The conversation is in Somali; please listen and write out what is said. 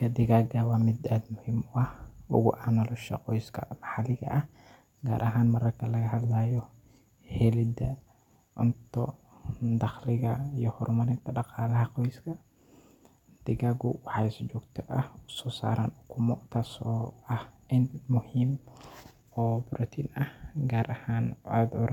digaaga wa mid muhim u ah nolosha qoyska maxaliga ah, gaar ahaan mararka laga hadlayo helida cunto, dakhliga, iyo horumarinta dhaqalaha qoyska. digaaga waxa uu si joogto ah u soo saaraa ukumo, taasoo muhim u ah dadka, waxa